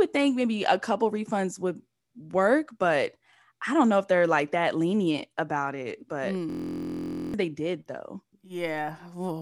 would think maybe a couple refunds would work, but I don't know if they're like that lenient about it. But mm. if they did though. Yeah, we're